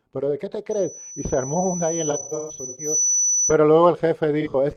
¿Pero de qué te crees? Y se armó una ahí en la prueba de sonido. Pero luego el jefe dijo, es